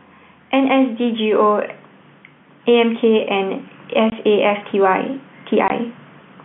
N S D G O A M K and S A F T Y T I